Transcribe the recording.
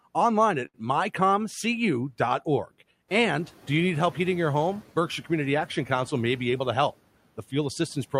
online at mycomcu.org. And do you need help heating your home? Berkshire Community Action Council may be able to help. The Fuel Assistance